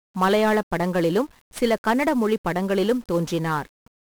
மலையாளப் படங்களிலும், சில கன்னட மொழிப் படங்களிலும் தோன்றினார்.